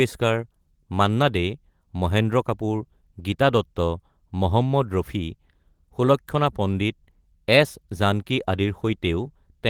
Mangeshkar, Manna Dey, Mahendra Kapoor, Geeta Dutt, Mohammed Rafi, Sulakshana Pandit, S Janaki আদিৰ সৈতেও